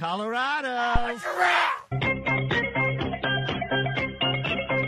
Colorado.